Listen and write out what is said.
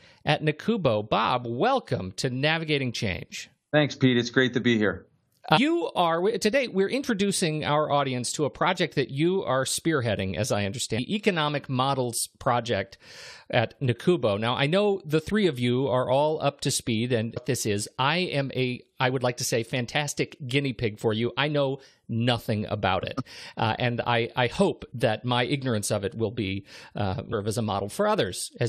at NACUBO. Bob, welcome to Navigating Change. Thanks, Pete. It's great to be here. Uh, you are today. We're introducing our audience to a project that you are spearheading, as I understand the Economic Models Project at NACUBO. Now, I know the three of you are all up to speed and what this is. I am a, I would like to say, fantastic guinea pig for you. I know nothing about it. Uh, and I, I hope that my ignorance of it will be uh, serve as a model for others as